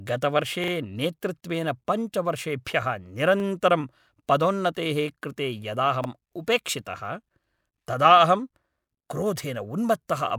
गतवर्षे नेतृत्वेन पञ्च वर्षेभ्यः निरन्तरं पदोन्नतेः कृते यदाहम् उपेक्षितः, तदा अहं क्रोधेन उन्मत्तः